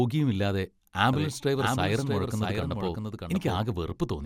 രോഗിയും ഇല്ലാതെ ambulance driver siren മുഴക്കുന്നത് കണ്ടപ്പോ എനിക്ക് ആകെ വെറുപ്പ് തോന്നി